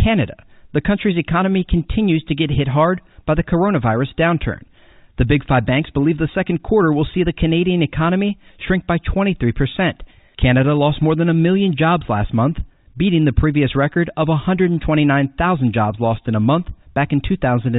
Canada, the country's economy continues to get hit hard by the coronavirus downturn. The big five banks believe the second quarter will see the Canadian economy shrink by 23%. Canada lost more than a million jobs last month beating the previous record of 129,000 jobs lost in a month back in 2009.